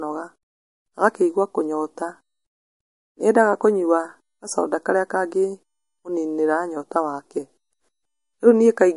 ũkanoga, ũgakĩgwa kũnyota , nĩendaga kũnyua gacoda karĩa kangĩmũninĩra nyota wake, rĩu niĩ kaingĩ